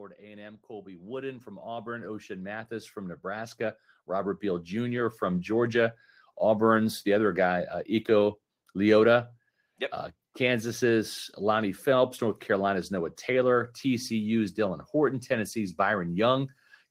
Florida A&M, Colby Wooden from Auburn, Ochaun Mathis from Nebraska, Robert Beal Jr. from Georgia, Auburn's the other guy, uh, Eku Leota Yep. Uh, Kansas's Lonnie Phelps, North Carolina's Noah Taylor, TCU's Dylan Horton, Tennessee's Byron Young,